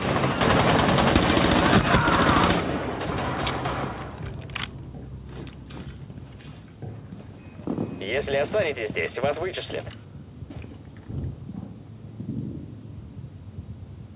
Если останетесь здесь, вас вычислят.